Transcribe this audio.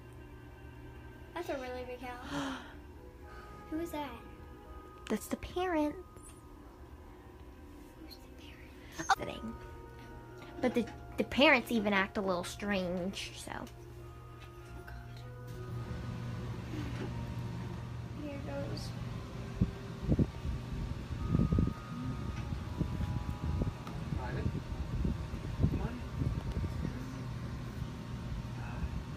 That's a really big house. Who is that? That's the parents. Who's the parents? Oh. But the, the parents even act a little strange, so.